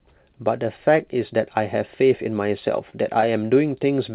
but the fact is that I have faith in myself that I am doing things